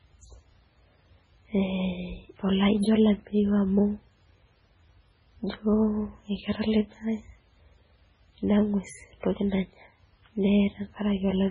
ee ijio olameyu amu ijio eketala ena ngues entoki nanya neye tenkaraki